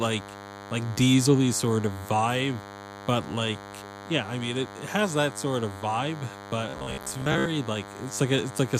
like like diesely sort of vibe, but like yeah, I mean it, it has that sort of vibe, but like it's very like it's like a it's like a